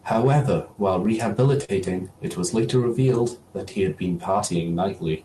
However, while rehabilitating, it was later revealed that he had been partying nightly.